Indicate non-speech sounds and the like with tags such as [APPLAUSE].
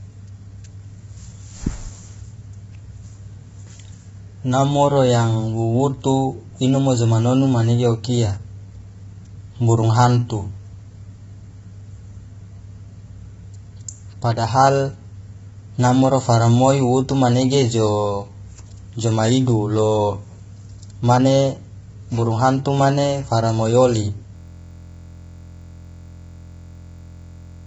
[NOISE] namoro yang wuwutu inomo joma nonu manege okia burung hantu padahal namoro faramoi wuwutu manege joma idu lo mane burung hantu mane faramoi oli